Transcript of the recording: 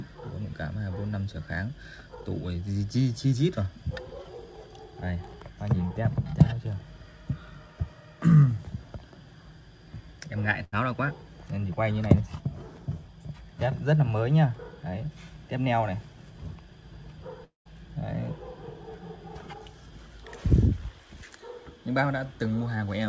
cuộn cảm 2 4 5 trở kháng tụ chi chi chít rồi. Đây, ta nhìn đẹp, đẹp ngại tháo ra quá nên chỉ quay như này tép rất là mới nha đấy tép neo này đấy. những bác đã từng mua hàng của em